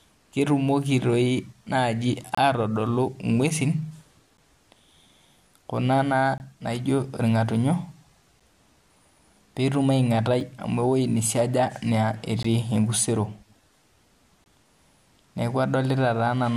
ketumoki nai atadolu ngwesi kuna nijo irngatunyo amu ewoi naisiaja na etii enkusero neaku adolta nanu